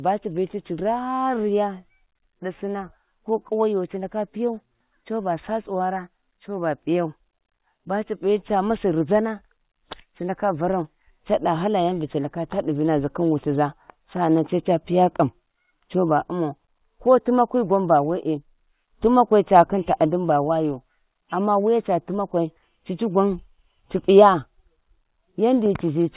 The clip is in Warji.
baci balha ci rariya disinna ko konayo ci ndaka piya cu sa tsuwara co ba p'iyan ca masi rizana ci ndaka varau cada hala yani bu ci ndaka taa di vinaza khin wulthiza sa ananca piya ƙan co ba umar ko timakwi gwan ba wee timagwi ca khin ta'adiu ba wayu, amma wu ca timakwi cicci gwan ci piya yaudi ci zhi